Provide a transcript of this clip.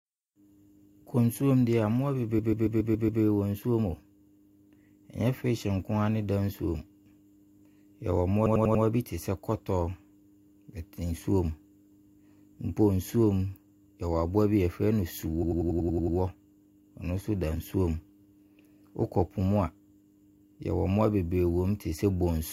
Wɔ nsuo mu deɛ mmoa bebree wɔ nsuo mu. Nyɛ fish nkoaa ne da nsuo mu. Yɛwɔ mmoa bi te sɛ Kɔtɔɔ, ɔda nsuo mu. Mpo nsuo mu, yɛ wɔ aboa bi yɛfrɛ no su wɔ, ɔno nso da nsuo mu. Wo kɔ po mu a, yɛwɔ mmoa bebree wɔ mu te sɛ Bonsu,